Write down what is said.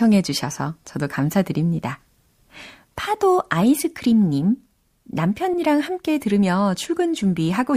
애청해주셔서 저도 감사드립니다. 파도 아이스크림님, 남편이랑 함께 들으며 출근 준비하고